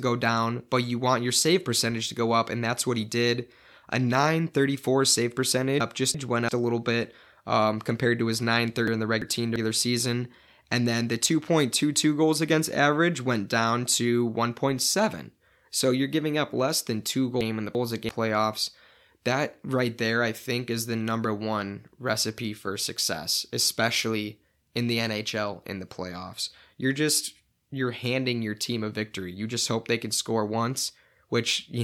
go down, but you want your save percentage to go up, and that's what he did. A 934 save percentage went up just a little bit um, compared to his 913 during the regular season. And then the 2.22 goals against average went down to 1.7. So you're giving up less than two goals a game in the playoffs that right there, I think, is the number one recipe for success, especially in the NHL in the playoffs. You're just you're handing your team a victory. You just hope they can score once, which you